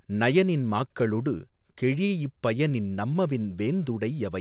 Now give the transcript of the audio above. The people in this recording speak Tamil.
நயனின் மாக்களொடு கெழீஇப் பயனின் நம்மவின் வேந்துடை